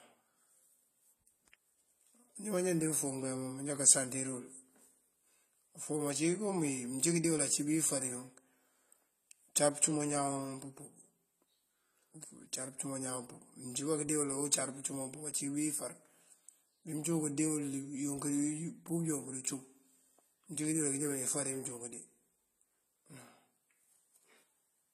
Njí mandee ufom manjá kasantir uwul, ufom ací kom bí uncí këndee wul ací kom bí ifar uyunk kacar pëncuman ñaan pëpub, kacar pëcuman ñaan pëpub. Mëncí bá këndee uwul oko car kancuman ñaan pëpub oko, cí bí ifar bí cínk këndee uwul unk bí pëpub jooŋ pëcum. Mëncí bá kandee wël kënjáne ifar iyí mënjo kandee.